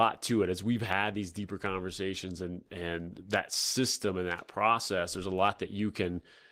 lot to it as we've had these deeper conversations and and that system and that process. There's a lot that you can